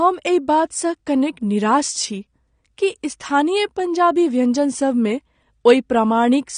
हम एहि बातसँ कनेक निराश छी कि स्थानीय पञ्जाबी व्यंजनसभमे ओहि प्रामाणिक